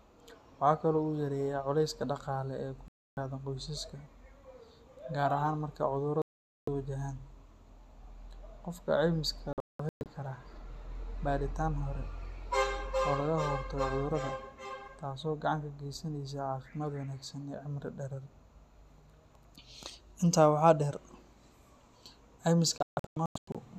Waxa kale oo uu yareeyaa culayska dhaqaale ee ku yimaada qoysaska, gaar ahaan marka cudurro soo wajahaan. Qofka ceymiska leh wuxuu heli karaa baadhitaan hore oo lagaga hortago cudurrada, taas oo gacan ka geysanaysa caafimaad wanaagsan iyo cimri dherer. Intaa waxaa dheer, ceymiska caafimaadku